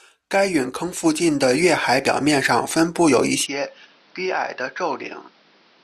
该陨坑附近的月海表面上分布有一些低矮的皱岭。